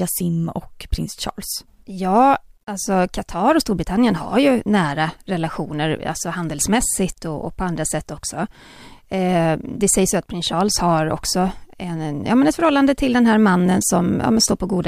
Jassim och prins Charles? Ja, alltså Qatar och Storbritannien har ju nära relationer, alltså handelsmässigt och, och på andra sätt också. Eh, det sägs ju att prins Charles har också en, ja, men ett förhållande till den här mannen som ja, står på goda